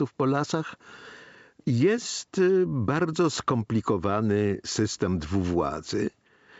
po lasach. Jest e, bardzo skomplikowany system dwuwładzy,